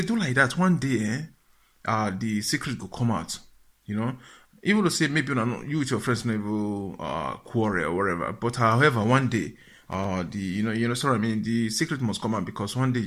do like that, one day, eh, uh, the secret will come out, you know. Even though say maybe you, know, you with your friends never uh, quarrel or whatever, but however, one day uh, the you know you know sorry I mean the secret must come out because one day